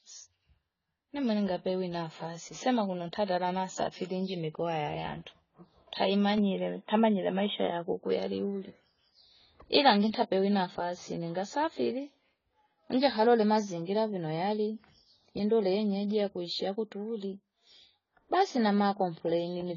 Nema nengapewe nafasi sema kuna utatala na safiri nje mikoa yaya yantu taimanyile, tamanyile maisha ya kukwe uli uli ila ngeta pewe nafasi ningasafiri nje halole mazingira vino yali indu leneyeji yakuishia kutuuli basi namakwa mpweli